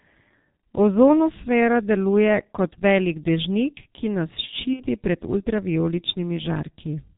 Ozonosfera deluje kot velik dežnik, ki nas ščiti pred ultravijoličnimi žarki.